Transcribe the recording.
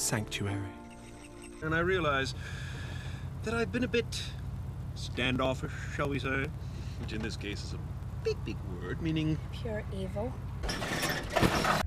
Sanctuary. And I realize that I've been a bit standoffish, shall we say? Which in this case is a big, big word, meaning pure evil.